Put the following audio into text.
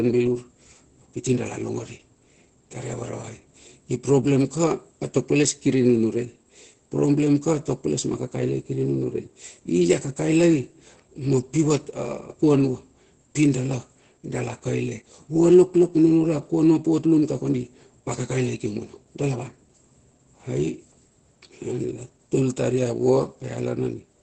bilur, kiti dala longorei tar ia varavai. I problem ka a tok peles kiri nunure i problem ka. Tok peles ma kakalai kiri nunurei, lia kakaila ma piua kuanua, pindala, dala kailei. Ua loklok ununure a kuanua ap uot lun ka kondi vakaila kium ono. Dalavan. Ai la tul tar ia vua ai alar nandi.